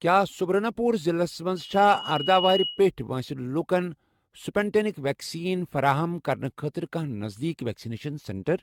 کیٛاہ سُبرنا پوٗر ضلعس مَنٛز چھا ارداہ وُہُر پیٚٹھؠ وٲنٛسہِ لوکَن سٕپُٹنِک ویکسیٖن فراہم کرنہٕ خٲطرٕ کانٛہہ نزدیٖک ویکسِنیشن سینٹر؟